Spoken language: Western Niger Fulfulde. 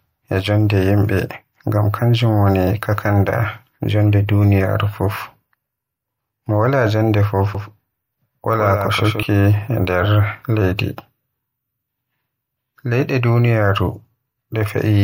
e jonde yimbe ngam kanjum woni kakanda jonde duniyaaru fuf. Mo wala jannde fuf wala ko chukki e nder leydi. Leyde duniyaaru nde fai